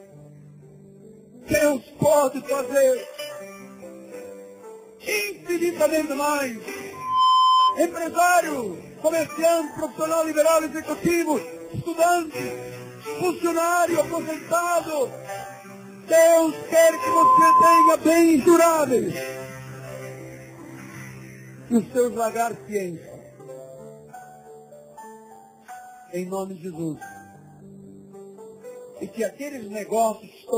Deus pode fazer infinitamente mais. Empresário, comerciante, profissional liberal, executivo, estudante, funcionário, aposentado, Deus quer que você tenha bens duráveis. E os seus lagares se enchem. Em nome de Jesus. E que aqueles negócios que estão